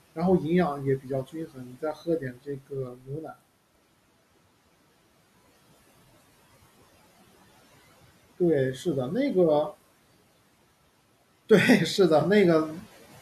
然后营养也比较均衡。你再喝点这个牛奶，对，是的，那个，对，是的，那个